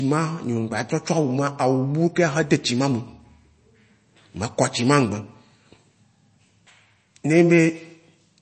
ma, nye ma tsɔ tsɔ awu bu a tsɔ de etsi ma me. Makɔ tsi ma nu. Ne enyi be